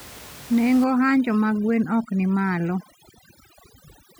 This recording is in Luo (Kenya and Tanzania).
Nengo hanjo mag gwen okni malo